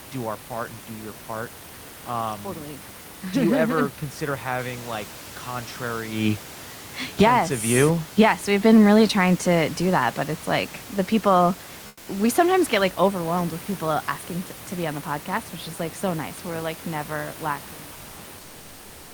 do our part and do your part. Um, totally. do you ever consider having like contrary yes. points of view? Yes, we've been really trying to do that, but it's like the people we sometimes get like overwhelmed with people asking to, to be on the podcast, which is like so nice. We're like never lacking guests.